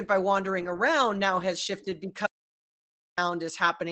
by wandering around now has mm-hmm. shifted because around is happening